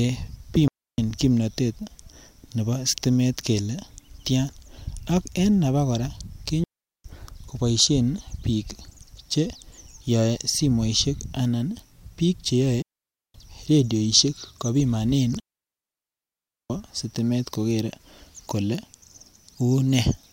kebimonen kimnatet nebo sitimet kele tian en abagoraa kenyoru koboisien bik chechobe simoisiek Anan Che yoe radioisiek kole unee.